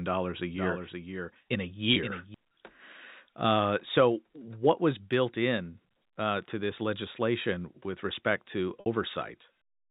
dollars a year in a year. Uh, so, what was built in uh, to this legislation with respect to oversight?